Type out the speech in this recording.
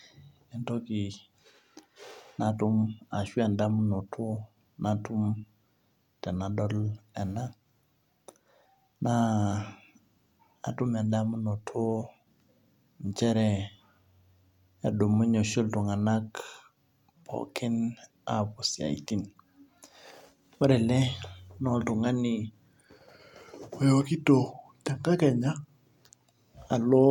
entoki natum ashu endamunoto natum tanadol ena na atum endamunoto nchere edumunye oshi ltunganak pooki apuo siatin ore ele na oltungani oekito tenkakenya alo